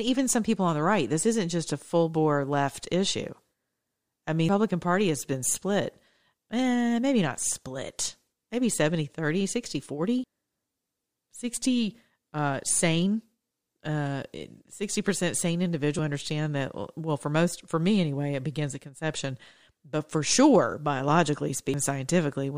even some people on the right, this isn't just a full bore left issue. I mean, Republican Party has been split eh, maybe not split. Maybe 70 30, 60 40. 60 uh, sane, uh, 60% sane individuals understand that, well, for most, for me anyway, it begins at conception. But for sure, biologically speaking and scientifically,